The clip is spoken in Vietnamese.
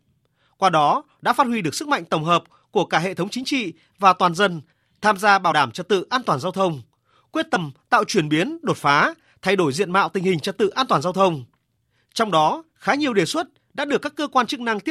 Qua đó đã phát huy được sức mạnh tổng hợp của cả hệ thống chính trị và toàn dân tham gia bảo đảm trật tự an toàn giao thông, quyết tâm tạo chuyển biến, đột phá, thay đổi diện mạo tình hình trật tự an toàn giao thông. Trong đó, khá nhiều đề xuất đã được các cơ quan chức năng tiếp